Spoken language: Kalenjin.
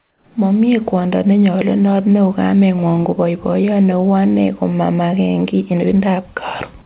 Momie kwondo nenyolunot neu kamengwong koboi boiyot neu ane komamake kiy ibindap karon